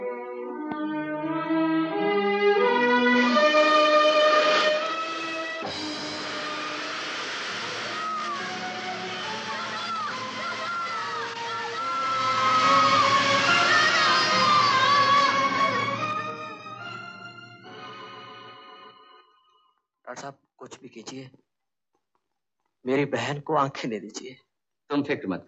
कुछ भी कीजिए मेरी बहन को आंखें दे दीजिए तुम फिक्र मत